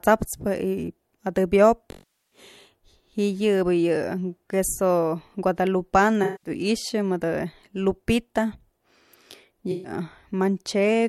pat'saps pë, adebyopë ji'i yëbë yë queso guadalupana dun i'ixë mëdë lupita, yë manchego,